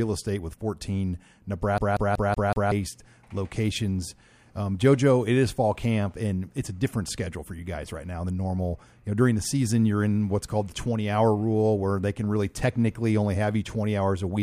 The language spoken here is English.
Real Estate with 14 Nebraska based locations. Um, Jojo, it is fall camp, and it's a different schedule for you guys right now than normal. You know, during the season, you're in what's called the 20-hour rule, where they can really technically only have you 20 hours a week